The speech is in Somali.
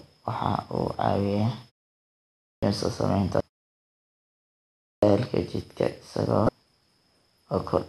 waxa uu caawiyaa dhimista saamaynta daalka jidhka isaga oo